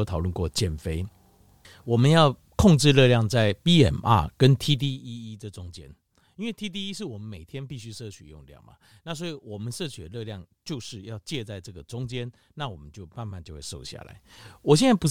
讨论过减肥，我们要。控制热量在 BMR 跟 TDEE 这中间，因为 TDE 是我们每天必须摄取用量嘛，那所以我们摄取的热量就是要借在这个中间，那我们就慢慢就会瘦下来。我现在不